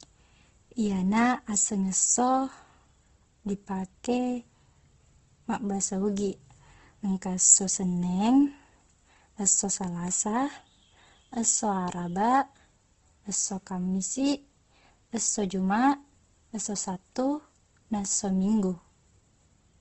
Iyena aseng esso dipake pabbahasa ogiq engka esso senneng esso salasa esso arabaq esso kammisiq esso jumaq esso sattu na esso minggu